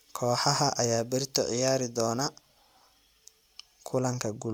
Kooxaha ayaa berito ciyaari doona kulanka guul